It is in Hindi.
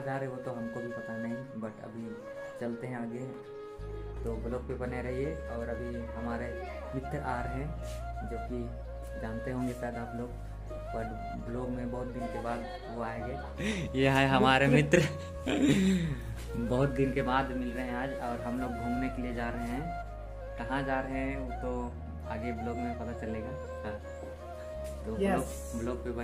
जा रहे हो तो हमको भी पता नहीं बट अभी चलते हैं आगे तो ब्लॉग पे बने रहिए और अभी हमारे मित्र आ रहे हैं जो कि जानते होंगे शायद आप लोग बट ब्लॉग में बहुत दिन के बाद वो आएंगे ये है हमारे मित्र बहुत दिन के बाद मिल रहे हैं आज और हम लोग घूमने के लिए जा रहे हैं कहाँ जा रहे हैं वो तो आगे ब्लॉग में पता चलेगा तो ब्लॉग ब्लॉग पे